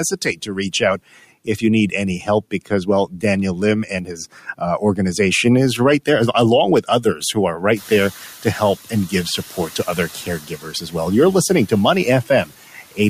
hesitate to reach out if you need any help because, well, Daniel Lim and his uh, organization is right there, along with others who are right there to help and give support to other caregivers as well. You're listening to Money FM